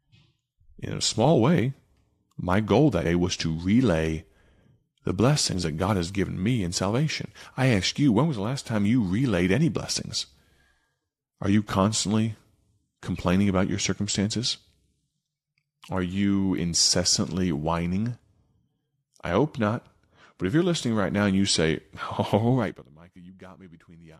In a small way, my goal that day was to relay the blessings that God has given me in salvation. I ask you, when was the last time you relayed any blessings? Are you constantly complaining about your circumstances? Are you incessantly whining? I hope not. But if you're listening right now and you say, All right, Brother Micah, you got me between the